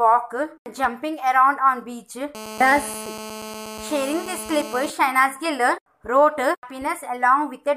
walk, jumping around on beach. Thus, sharing this clip, Shehnaaz Gill wrote happiness along with a